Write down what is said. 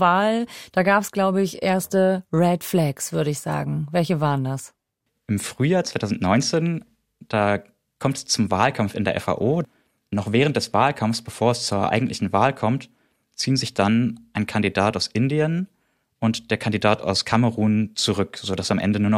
Wahl. Da gab es, glaube ich, erste Red Flags, würde ich sagen. Welche waren das? Im Frühjahr 2019, da kommt es zum Wahlkampf in der FAO. Noch während des Wahlkampfs, bevor es zur eigentlichen Wahl kommt, ziehen sich dann ein Kandidat aus Indien und der Kandidat aus Kamerun zurück, sodass am Ende nur